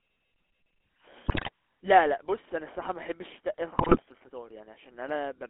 لا لأ، بُص أنا الصراحة ما باحبش التقّل خالص في الفطار، يعني عشان أنا